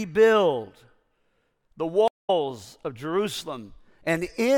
rebuild the walls of Jerusalem and